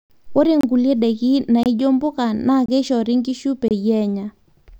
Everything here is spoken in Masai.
ore nkulie daiki naijo mbuka naa keishori nkishu peyie enya